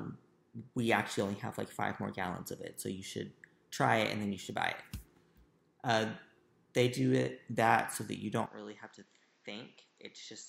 we actually only have like five more gallons of it, so you should try it and then you should buy it." Uh, they do it that so that you don't really have to think. It's just